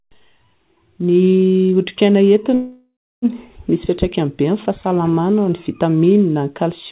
Ny hotrikaina entiny, misy fiantraikany be amin'ny fahsalaman ny vitamina, ny